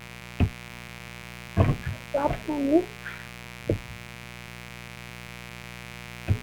Vamos.